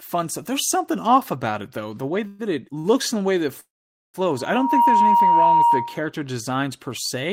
fun stuff. There's something off about it though, the way that it looks and the way that it flows. I don't think there's anything wrong with the character designs per se.